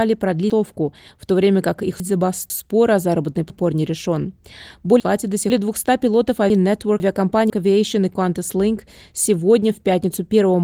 продлить забастовку, в то время как их спор о заработной плате до сих пор не решен. Более 200 пилотов авиакомпаний Network Aviation и Qantas Link сегодня, в пятницу 1